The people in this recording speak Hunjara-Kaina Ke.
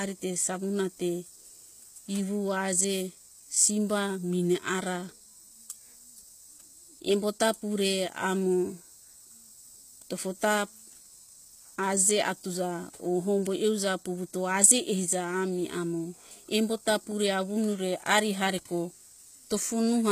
te samuna te ihu aje simba mine ara embota pure amo tofota aje atuza or hombo euja puvuto aje eiza ami amo embo ta pure awunure ari areko tofo nua